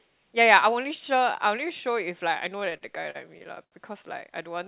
yeah yeah I'll only sure I'll only show if like I know that the guy like me lah because like I don't want